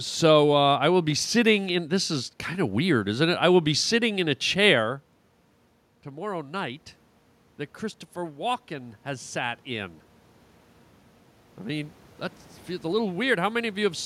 so uh, I will be sitting in. This is kind of weird, isn't it? I will be sitting in a chair tomorrow night that Christopher Walken has sat in. I mean, that's feels a little weird. How many of you have